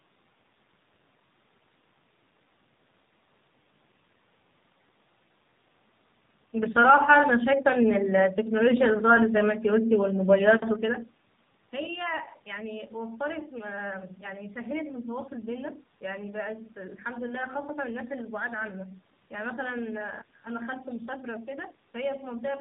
بصراحة أنا شايفة إن التكنولوجيا اللي ظهرت زي ما أنتي قلتي والموبايلات وكده هي يعني وفرت ما- يعني سهلت من التواصل بينا يعني بقت الحمد لله خاصة الناس اللي بعاد عنا يعني مثلا آه، أنا خالته مسافرة وكده فهي في منطقة